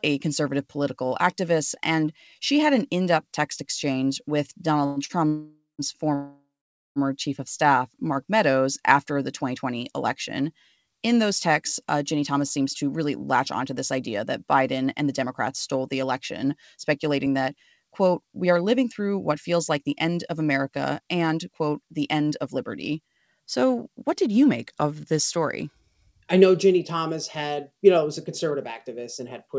a conservative political activist, and she had an in depth text exchange with Donald Trump's former chief of staff, Mark Meadows, after the 2020 election. In those texts, uh, Ginni Thomas seems to really latch onto this idea that Biden and the Democrats stole the election, speculating that, quote, we are living through what feels like the end of America and, quote, the end of liberty. So, what did you make of this story? I know Ginni Thomas had, you know, was a conservative activist and had